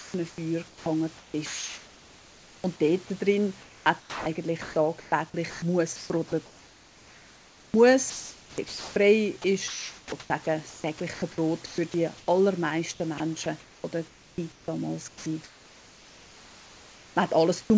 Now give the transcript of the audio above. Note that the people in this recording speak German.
offenen Feuer gehangen ist. Und dort drin hat eigentlich tagtäglich Muss brodelt. Muss bzw. Brei ist sozusagen das tägliche Brot für die allermeisten Menschen von der Zeit damals gewesen. Man hat alles zu